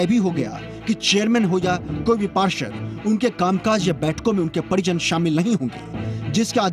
भी हो गया कि चेयरमैन हो या कोई भी पार्षद उनके कामकाज या बैठकों में उनके परिजन शामिल नहीं होंगे जिसके